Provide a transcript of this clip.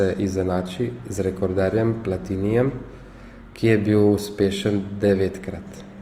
izenači z rekorderjem Platinijem, ki je bil uspešen devetkrat.